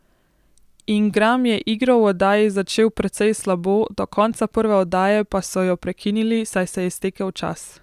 Ingram je igro v oddaji začel precej slabo, do konca prve oddaje pa so jo prekinili, saj se je iztekel čas.